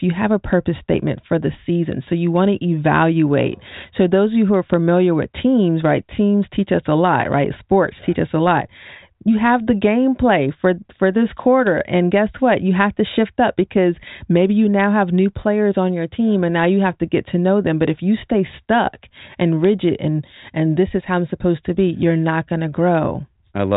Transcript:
You have a purpose statement for the season. So you want to evaluate. So those of you who are familiar with teams, right? Teams teach us a lot, right? Sports teach us a lot you have the gameplay for for this quarter and guess what you have to shift up because maybe you now have new players on your team and now you have to get to know them but if you stay stuck and rigid and and this is how I'm supposed to be you're not going to grow I love